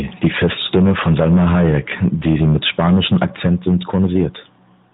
die Feststimme von Salma Hayek, die sie mit spanischem Akzent synchronisiert.